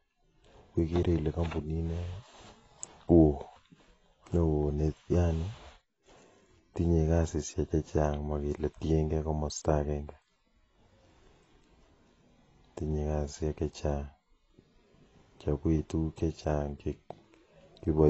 ikere ile kampunit neo naaa ako koneech tugun chechang ako kakonde taii tgun chechang ak